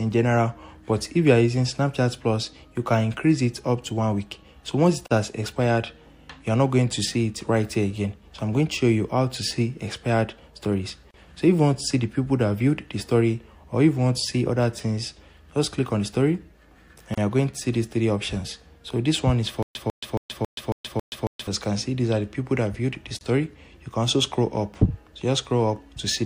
in general, but if you are using Snapchat Plus, you can increase it up to one week. So once it has expired, you are not going to see it right here again. So I'm going to show you how to see expired stories. So if you want to see the people that viewed the story or if you want to see other things, just click on the story and you're going to see these three options so this one is for as you can see these are the people that viewed the story you can also scroll up so just scroll up to see